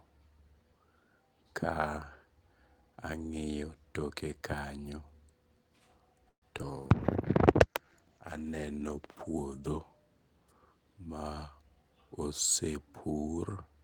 Ka ang'iyo toke kanyo to aneno puodho ma osepur